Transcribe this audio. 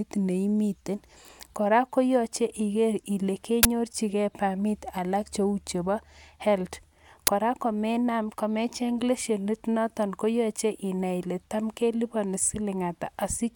neimite. Kora koyoche iger ile kenyorchigei pamit alak cheu chebo health. Kora komenam komecheng lesenit noton koyoche inai ile tam kelipone siling ata